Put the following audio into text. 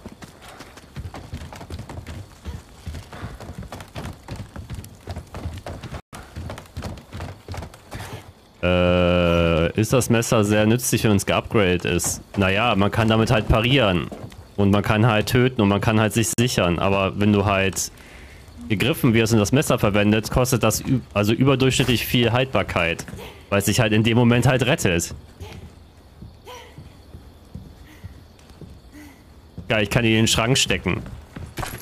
Äh, ist das Messer sehr nützlich, wenn es geupgradet ist? Naja, man kann damit halt parieren. Und man kann halt töten und man kann halt sich sichern. Aber wenn du halt gegriffen wirst und das Messer verwendet, kostet das also überdurchschnittlich viel Haltbarkeit. Weil es sich halt in dem Moment halt rettet. Ja, ich kann ihn in den Schrank stecken.